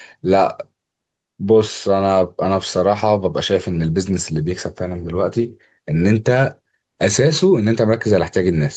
لا بص انا انا بصراحه ببقى شايف ان البيزنس اللي بيكسب فعلا دلوقتي ان انت اساسه ان انت مركز على احتياج الناس